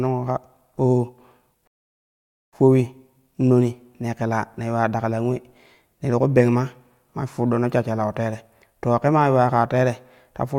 nan ko ka oo fowi, noni ne kelan ne yuwa daklan ule ne ti ku beng ma ma fuddono shashshalau teere. To ke maa yuula kaa teere ta